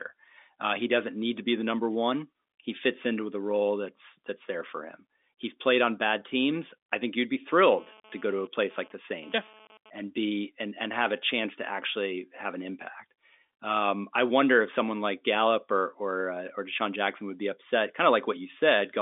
Uh, he doesn't need to be the number one. He fits into the role that's that's there for him. He's played on bad teams. I think you'd be thrilled to go to a place like the Saints yeah. and be and and have a chance to actually have an impact. Um, I wonder if someone like Gallup or or uh, or DeSean Jackson would be upset, kind of like what you said,